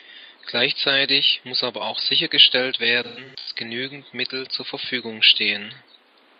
Gleichzeitig muss aber auch sichergestellt werden, dass genügend Mittel zur Verfügung stehen.